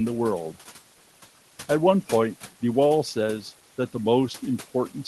the world. At one point, de Waal says that the most important